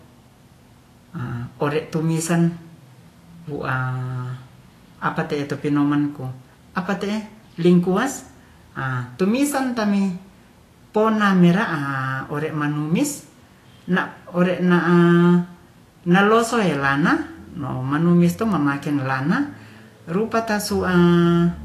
ore'tumisan wu'a apate'e tupinomanku apate'e lingkuas a tumisan ta'mi pona'mera'a ore manumis na'ore'na'a nalosoilana no manumistu mamaken lana rupa tasu'a